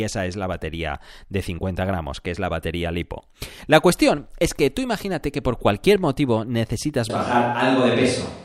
esa es la batería de 50 gramos, que es la batería lipo. La cuestión es que tú imagínate que por cualquier motivo necesitas bajar algo de peso